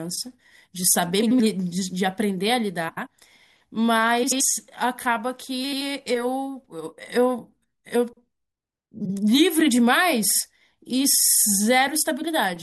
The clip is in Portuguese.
de saber me, li- de, de aprender a lidar, mas acaba que eu, eu, eu, eu livre demais e zero estabilidade.